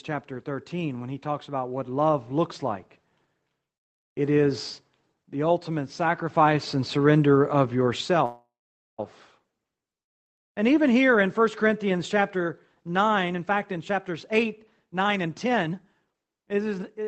chapter 13 when he talks about what love looks like. It is the ultimate sacrifice and surrender of yourself. And even here in 1 Corinthians chapter 9, in fact, in chapters 8, 9, and 10, it is,